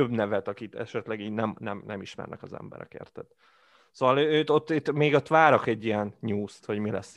több nevet, akit esetleg így nem, nem, nem ismernek az emberek, érted? Szóval őt ott, itt, még ott várok egy ilyen news hogy mi lesz